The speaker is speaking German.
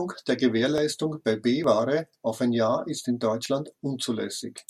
der Gewährleistung bei B-Ware auf ein Jahr ist in Deutschland unzulässig.